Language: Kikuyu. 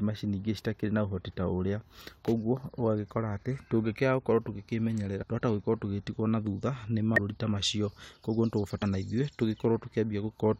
macini ingĩ itarĩ na ũhoti ta ũrĩa. Koguo ũgagĩkora atĩ tũngĩkĩaga gũkorwo tũkĩmenyerera twahota gũgĩkorwo tũgĩtigwo na thutha nĩ mabũrũri ta macio. Koguo nĩtũgũgĩbatarwo ona ithuĩ tũgĩkorwo tũkĩambia gũkorwo